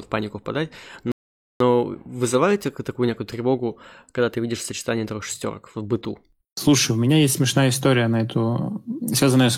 в панику впадать, но вызывает тебя такую некую тревогу, когда ты видишь сочетание трех шестерок в быту? Слушай, у меня есть смешная история на эту, связанная с